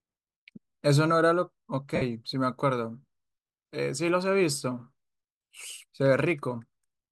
eso no era lo... Ok, sí me acuerdo. Eh, sí los he visto. Se ve rico.